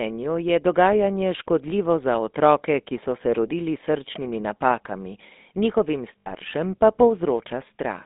mnenju je dogajanje škodljivo za otroke, ki so se rodili s srčnimi napakami, njihovim staršem pa povzroča strah.